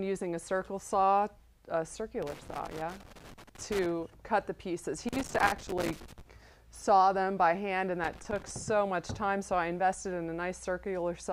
using a circle saw, a circular saw, yeah, to cut the pieces. He used to actually saw them by hand and that took so much time so I invested in a nice circular